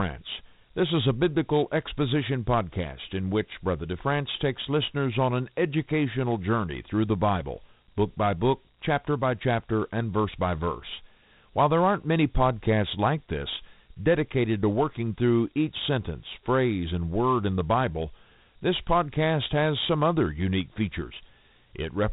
DeFrance. This is a biblical exposition podcast in which Brother DeFrance takes listeners on an educational journey through the Bible, book by book, chapter by chapter, and verse by verse. While there aren't many podcasts like this dedicated to working through each sentence, phrase, and word in the Bible, this podcast has some other unique features. It